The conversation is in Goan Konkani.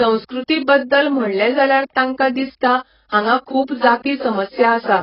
संस्कृती बद्दल म्हणलें जाल्यार तांकां दिसता हांगा खूब जाती समस्या आसा.